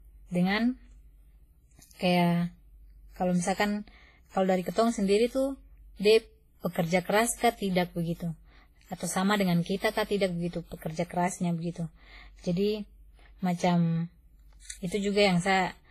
dengan kaya kalo misalkan kalo dari kitong sendiri tu de pekerja keras kah tidak begitu ato sama dengan kita kah tidak begitu pekerja kerasnya begitu jadi macam itu juga yang sa.